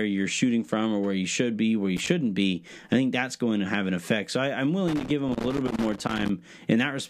you're shooting from or where you should be, where you shouldn't be, I think that's going to have an effect. So I, am willing to give him a little bit more time in that